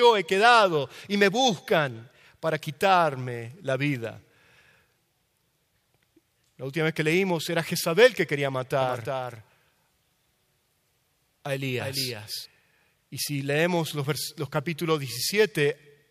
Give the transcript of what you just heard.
yo he quedado y me buscan para quitarme la vida. La última vez que leímos era Jezabel que quería matar a Elías. Y si leemos los, los capítulos 17,